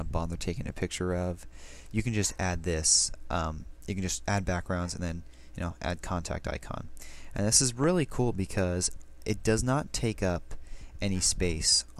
to bother taking a picture of, you can just add this. Um, you can just add backgrounds and then you know add contact icon. And this is really cool because it does not take up any space